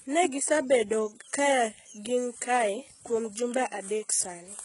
Ne gisebedo ka gin kae kuom jumbe adek sani.